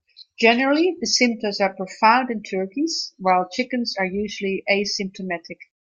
Generally, the symptoms are profound in turkeys, while chickens are usually asymptomatic.